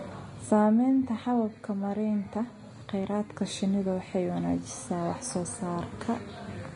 Samaynta hababka maaraynta kheyraadka shinnidu waxay wanaajisaa wax soo saarka.